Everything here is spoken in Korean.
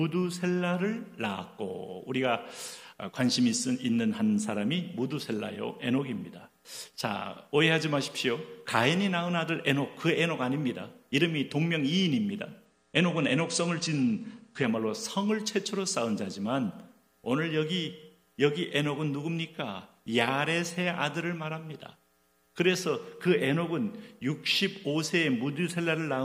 무두셀라를 낳았고 우리가 아, 관심 있는 한 사람이 무두셀라요 에녹입니다. 자 오해하지 마십시오. 가인이 낳은 아들 에녹 그 에녹 아닙니다. 이름이 동명이인입니다. 에녹은 에녹성을 지 그야말로 성을 최초로 쌓은 자지만 오늘 여기 여기 에녹은 누굽니까? 야렛의 아들을 말합니다. 그래서 그 에녹은 65세에 무두셀라를 낳은